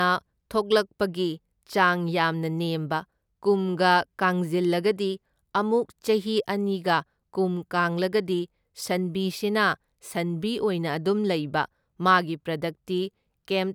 ꯊꯣꯛꯂꯛꯄꯒꯤ ꯆꯥꯡ ꯌꯥꯝꯅ ꯅꯦꯝꯕ, ꯀꯨꯝꯒ ꯀꯥꯡꯖꯤꯜꯂꯒꯗꯤ ꯑꯃꯨꯛ ꯆꯍꯤ ꯑꯅꯤꯒ ꯀꯨꯝ ꯀꯥꯡꯂꯒꯗꯤ ꯁꯟꯕꯤꯁꯤꯅ ꯁꯟꯕꯤ ꯑꯣꯏꯅ ꯑꯗꯨꯝ ꯂꯩꯕ, ꯃꯥꯒꯤ ꯄ꯭ꯔꯗꯛꯇꯤ ꯀꯦꯝꯇ